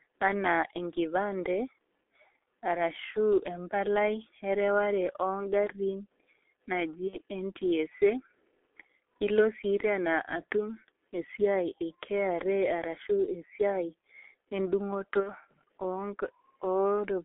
enaa enkipande, arashu embalai ereware oongarin naaji NTSA, ilo sii tena atum esiai e kra arashu esiai endungoto ooropiyiani